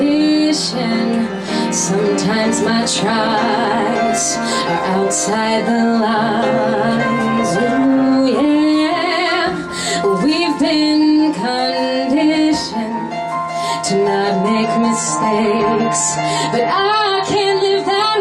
tradition Sometimes my tries are outside the lines Ooh, yeah We've been conditioned to not make mistakes But I can't live that